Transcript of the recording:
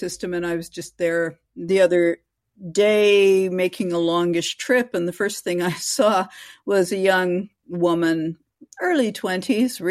system, and I was just there the other day making a longish trip, and the first thing I saw was a young woman, early 20s,